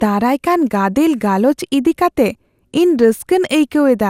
ᱫᱟᱨᱟᱭ ᱠᱟᱱ ᱜᱟᱫᱮᱞ ᱜᱟᱞᱚᱪ ᱤᱫᱤ ᱠᱟᱛᱮ ᱤᱧ ᱨᱟᱹᱥᱠᱟᱹᱧ ᱟᱹᱭᱠᱟᱹᱣ ᱮᱫᱟ